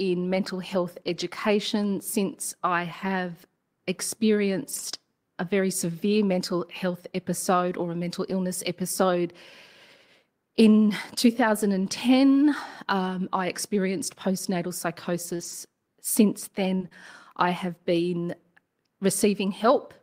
in mental health education since I have experienced a very severe mental health episode or a mental illness episode. In 2010, um, I experienced postnatal psychosis. Since then, I have been receiving help